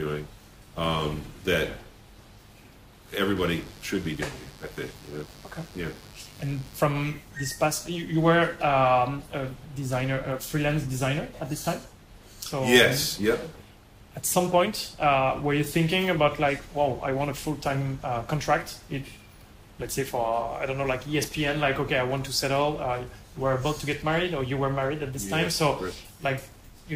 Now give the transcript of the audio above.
doing. Um, that everybody should be doing. I think. You know? Okay. Yeah. And from this past, you, you were um, a designer, a freelance designer at this time. So yes. Um, yep. At some point, uh, were you thinking about like, well, I want a full-time uh, contract? It, let's say for I don't know, like ESPN. Like, okay, I want to settle. Uh, were about to get married or you were married at this yeah, time. So, like, you